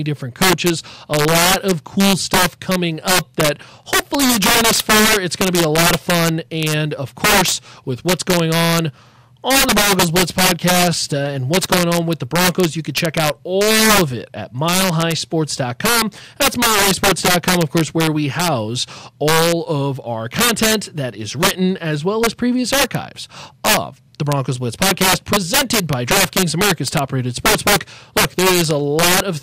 different coaches. A lot of cool stuff coming up that hopefully you join us for. It's going to be a lot of fun. And of course, with what's going on on the Broncos Blitz podcast uh, and what's going on with the Broncos. You can check out all of it at milehighsports.com. That's milehighsports.com, of course, where we house all of our content that is written as well as previous archives of the Broncos Blitz podcast presented by DraftKings, America's top rated sportsbook. Look, there is a lot of